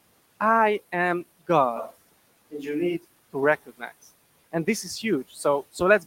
I am God, and you need to recognize. And this is huge. So, so let's